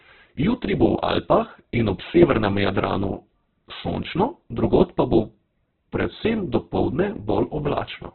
Jutri bo v Alpah in ob severnem Jadranu sončno, drugod pa bo predvsem dopoldne bolj oblačno.